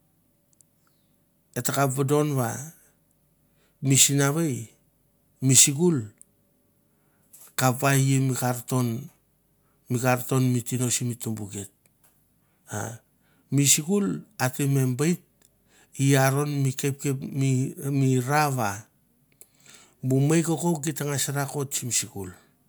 va i takap vodon va mi sinavei mi sikul kap va i mi karton mi tino sim tumbou geit. A mi sikul ate me beit i aron mi kepkep rawa bu mei kokouk git tangas rakot simi school,